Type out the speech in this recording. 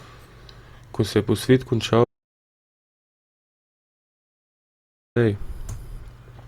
Ko se je posvet končal, naprej.